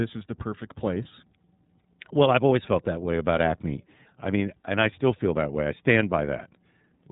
this is the perfect place. Well, I've always felt that way about Acme. I mean, and I still feel that way. I stand by that.